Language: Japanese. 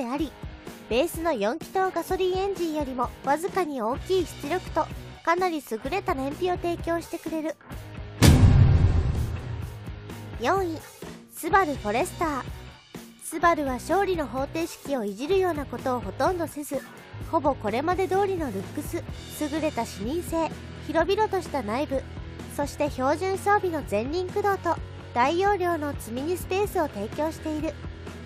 でありベースの4気筒ガソリンエンジンよりもわずかに大きい出力とかなり優れた燃費を提供してくれる4位スバルフォレスタースバルは勝利の方程式をいじるようなことをほとんどせずほぼこれまで通りのルックス優れた視認性広々とした内部そして標準装備の前輪駆動と大容量の積み荷スペースを提供している